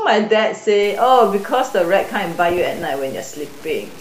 my dad say oh because the rat come and bite you at night while you are sleeping